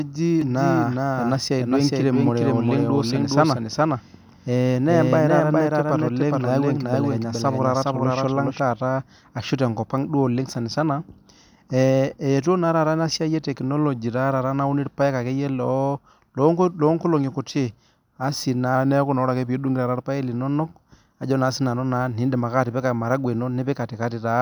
tenewueji na enasia enkiremore sanisana na embae nayau enkibelekenyata tolosho lang taata ashu tenkop aang sanisana etii na enasia e technology nauni irpaek lonkolongi kuti asi nindim atipika maragwe ino nipik katikati taa